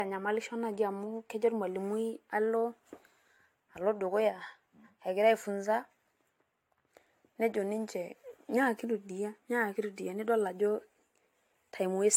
keitanyamalisho naaji amu kejo ormalimui alo, alo dukuya egira aifunsa nejo ninche " nyiaki rudia, nyiaki rudia " nidol ajo time